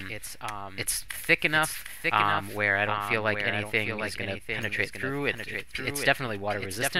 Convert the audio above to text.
It's um, it's thick enough um, where I don't feel like anything is going to penetrate through. It, it, It's definitely